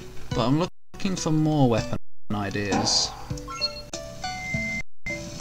But I'm looking for more weapon ideas.